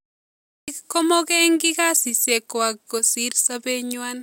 ko komogengi kasisyek kywak kosir sopenywan